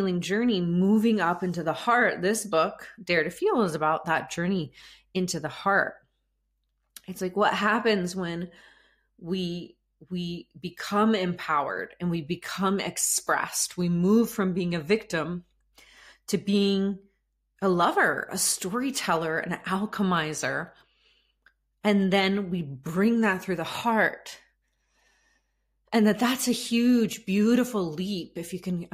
healing journey moving up into the heart this book dare to feel is about that journey into the heart it's like what happens when we we become empowered and we become expressed we move from being a victim to being a lover a storyteller an alchemizer and then we bring that through the heart and that that's a huge beautiful leap if you can